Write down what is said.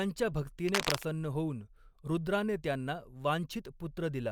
त्यांच्या भक्तीने प्रसन्न होऊन रुद्राने त्यांना वांछित पुत्र दिला.